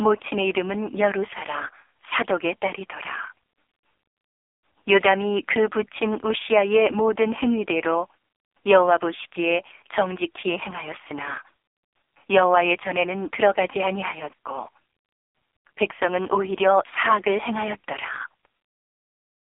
모친의 이름은 여루사라 사덕의 딸이더라. 요담이 그 부친 우시아의 모든 행위대로 여호와 보시기에 정직히 행하였으나 여호와의 전에는 들어가지 아니하였고 백성은 오히려 사악을 행하였더라.